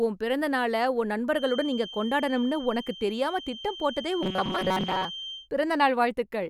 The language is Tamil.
உன் பிறந்த நாள உன் நண்பர்களுடன் இங்க கொண்டாடணும்னு உனக்கு தெரியாம திட்டம் போட்டதே உங்கம்மாதாண்டா... பிறந்த நாள் வாழ்த்துகள்.